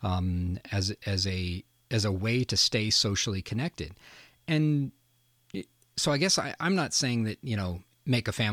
um, as as a as a way to stay socially connected. And so I guess I, I'm not saying that, you know, make a family